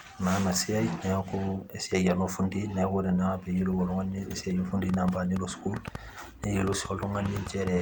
naa ena siai neeku esiai ena oo irfundii naa ompaka nelo oltungani sukul pee